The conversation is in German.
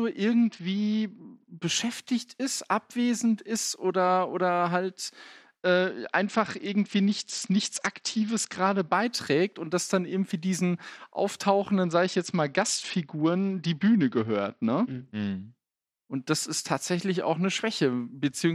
irgendwie beschäftigt ist, abwesend ist oder, oder halt äh, einfach irgendwie nichts, nichts Aktives gerade beiträgt und das dann irgendwie diesen auftauchenden, sage ich jetzt mal, Gastfiguren die Bühne gehört, ne? Mhm. mhm. Und das ist tatsächlich auch eine Schwäche, beziehungsweise